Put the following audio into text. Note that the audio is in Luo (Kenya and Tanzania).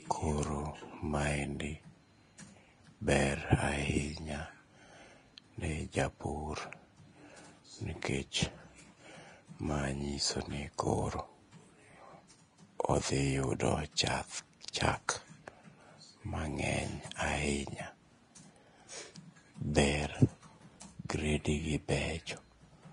Koro maendi ber ahinya ne japur nikech manyiso ni koro odhi yudo chak mang'eny ahinya. Dher gredigi becho